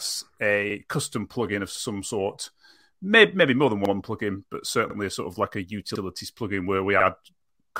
that's a custom plugin of some sort. Maybe, maybe more than one plugin, but certainly a sort of like a utilities plugin where we add